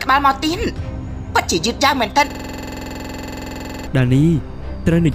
ក្បាលមកទៀតពិតជាយឺតយ៉ាវមែនតើដានីត្រូវនិ